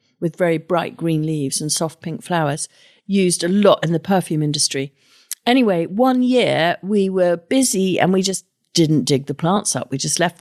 with very bright green leaves and soft pink flowers, used a lot in the perfume industry. Anyway, one year we were busy and we just didn't dig the plants up. We just left